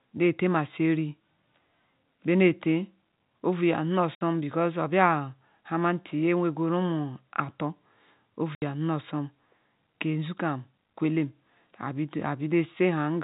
ney te masi eri me mete ouu qazirosom because gbia nha meti nye we gwur Rimu ato ovu na zi natam ke zi ham kweham abia seha